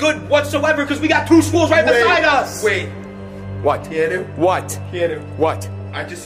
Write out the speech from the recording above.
good whatsoever, because we got two schools right Wait. beside us. Wait, what? Keanu? What? Keanu. What? I just